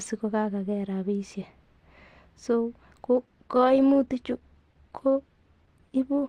si kogage rabisiek so ko kaimutichu ko ibu